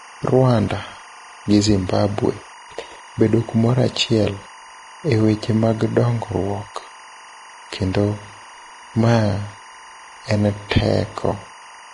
Rwanda gi Zimbabwe bedo kumora achiel e weche mag dongruok kendo ma en teko